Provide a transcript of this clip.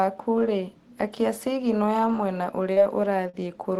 wakurĩ, akia cigino ya mwena ũria ũrathiĩ